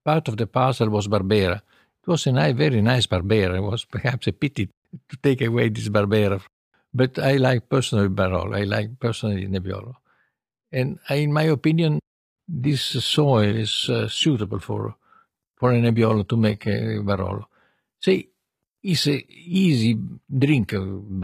Part of the parcel was Barbera. It was a nice, very nice Barbera. It was perhaps a pity to take away this Barbera. But I like personally Barolo. I like personally Nebbiolo. And I, in my opinion, this soil is uh, suitable for, for a Nebbiolo to make a Barolo say is an easy drink uh, Barolo